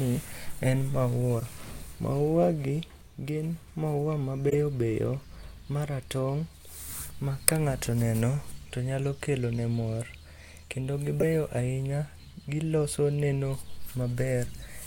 en maua. Mauagi gin maua mabeyo beyo maratong' ma kang'ato oneno to nyalo kelone mor kendo gibeyo ahinya giloso neno maber